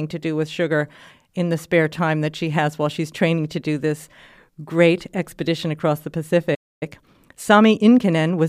to do with sugar in the spare time that she has while she's training to do this great expedition across the Pacific. Sami Inkinen was